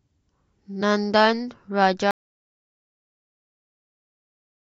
Nandan Raja